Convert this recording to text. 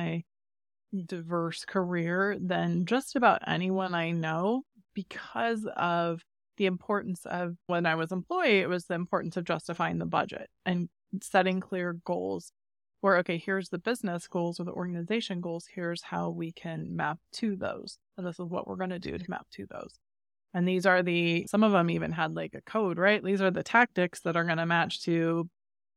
my diverse career than just about anyone I know because of the importance of when I was employee, it was the importance of justifying the budget and setting clear goals where, okay, here's the business goals or the organization goals. Here's how we can map to those. And this is what we're going to do to map to those. And these are the, some of them even had like a code, right? These are the tactics that are going to match to